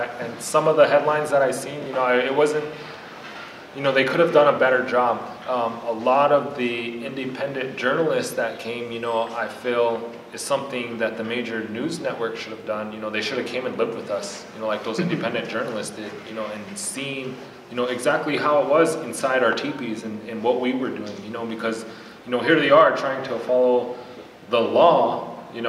and some of the headlines that I seen, you know, I, it wasn't you know, they could have done a better job. Um, a lot of the independent journalists that came, you know, I feel is something that the major news network should have done. You know, they should have came and lived with us, you know, like those mm-hmm. independent journalists did, you know, and seen, you know, exactly how it was inside our teepees and, and what we were doing, you know, because, you know, here they are trying to follow the law, you know,